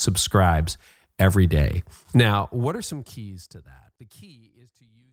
subscribes every day. Now, what are some keys to that? The key is to use